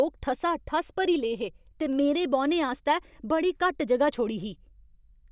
लोक ठसाठस भरी ले हे ते मेरे बौह्ने आस्तै बड़ी घट्ट जगह छोड़ी ही।